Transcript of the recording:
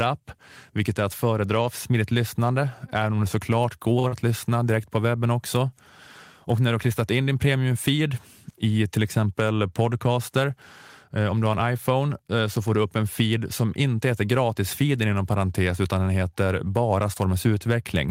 vilket är att föredra för smidigt lyssnande, även om det såklart går att lyssna direkt på webben också. Och när du har klistrat in din premium-feed i till exempel podcaster, eh, om du har en iPhone eh, så får du upp en feed som inte heter gratisfeeden inom parentes, utan den heter bara Stormens utveckling.